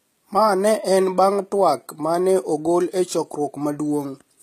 Mano ne en bang' twak ma ne ogolo e chokruok maduong